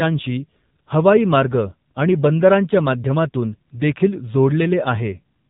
देशांशी हवाई मार्ग आणि बांद्रांच्या माध्यमातून देखील जोडलेले आहे.